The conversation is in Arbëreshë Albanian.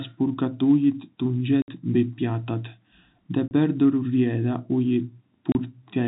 spërkat ujë të nxehtë mbi pjatat dhe përdor rrjedha uji për të